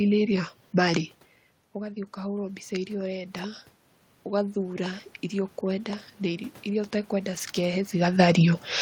ĩrĩa arĩ ũgathii ũkahũrwo mbica irĩa ũrenda ũgathura iria ũkwenda na iria ũtakwenda ikeherwo cigathario.